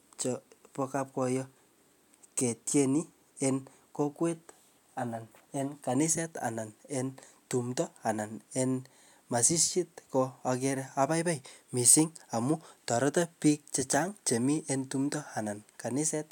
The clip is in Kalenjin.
chebo kapkoyo ketieni en kokwet anan en kaniset anan en tumdo anan en masishit, ko akere abaibai missing amu toreto biik chechang chemiii en tumdo anan kaniset